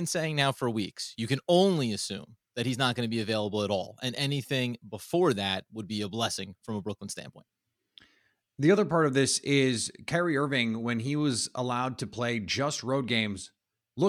saying now for weeks, you can only assume that he's not going to be available at all. And anything before that would be a blessing from a Brooklyn standpoint. The other part of this is Kyrie Irving, when he was allowed to play just road games,